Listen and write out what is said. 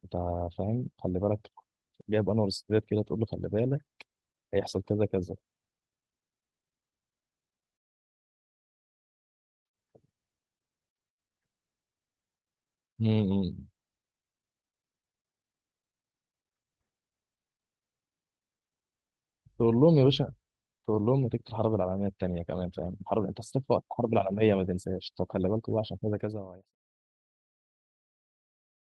انت فاهم خلي بالك جايب انور السادات كده تقول له خلي بالك هيحصل كذا كذا امم تقول لهم يا باشا تقول لهم نتيجه الحرب العالميه الثانيه كمان فاهم الحرب انت استفق الحرب العالميه ما تنساش طب خلي بالكوا بقى عشان كذا كذا وهيحصل كذا كذا خلوا مصر بعيده